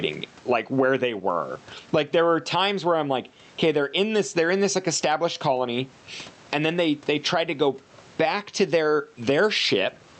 like where they were. Like there were times where I'm like, okay, they're in this they're in this like established colony, and then they they tried to go back to their their ship,